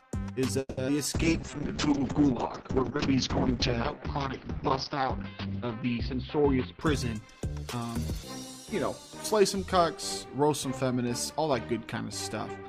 is uh, the escape from the Google Gulag, where Ribby is going to help Chronic bust out of the censorious prison. Um, you know, slay some cucks, roast some feminists, all that good kind of stuff.